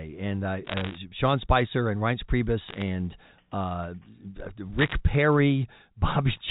And uh, uh, Sean Spicer and Reince Priebus and uh, Rick Perry, Bobby